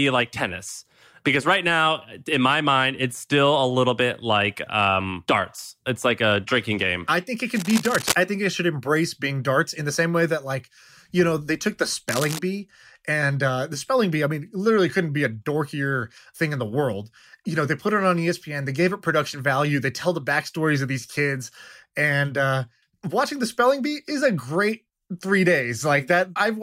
like tennis? Because right now, in my mind, it's still a little bit like um, darts. It's like a drinking game. I think it can be darts. I think it should embrace being darts in the same way that, like, you know, they took the spelling bee and uh, the spelling bee, I mean, literally couldn't be a dorkier thing in the world. You know, they put it on ESPN, they gave it production value, they tell the backstories of these kids. And uh, watching the spelling bee is a great three days like that i've